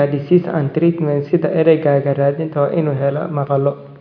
disease AND treatment" sida eraygaaga raadinta waa inuu helo maqaallo.